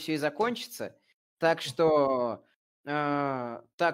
все и закончится. Так что Э, так